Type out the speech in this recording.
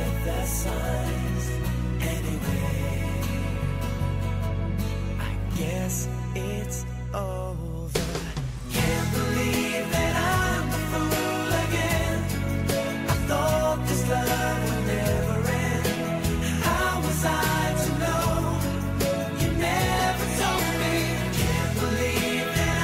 signs anyway. I guess.